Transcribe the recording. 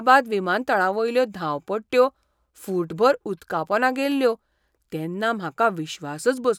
विमानतळावयल्यो धांवपट्ट्यो फूटभर उदकापोंदा गेल्ल्यो तेन्ना म्हाका विश्वासच